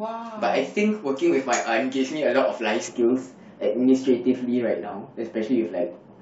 but I think working with my aunt give me a lot of life skills administratively right now especially with like